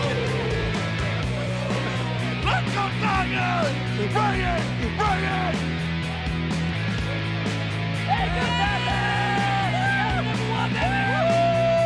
Bring it! Bring it! Bring it!